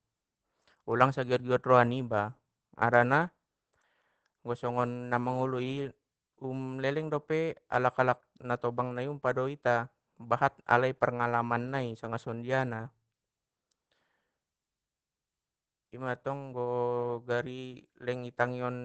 ulang sagiot giot roha niba, harana anggo songon na mangolui um leleng dope alak alak na tobang nai um pado ita, bahat alai perngalaman nai sanga songondiana!, imatong bo gari leng itangion